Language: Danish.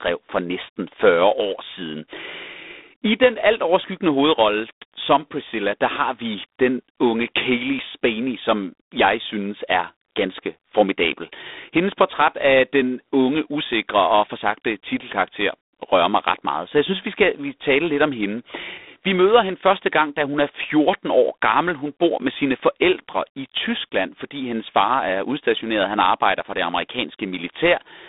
skrev for næsten 40 år siden. I den alt overskyggende hovedrolle som Priscilla, der har vi den unge Kaylee Spaney, som jeg synes er ganske formidabel. Hendes portræt af den unge, usikre og forsagte titelkarakter rører mig ret meget, så jeg synes, vi skal vi tale lidt om hende. Vi møder hende første gang, da hun er 14 år gammel. Hun bor med sine forældre i Tyskland, fordi hendes far er udstationeret. Han arbejder for det amerikanske militær.